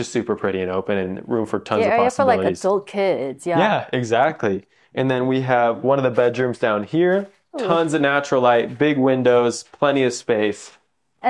just super pretty and open and room for tons yeah, of possibilities. Yeah, for like adult kids. Yeah. Yeah. Exactly. And then we have one of the bedrooms down here. Tons of natural light, big windows, plenty of space. And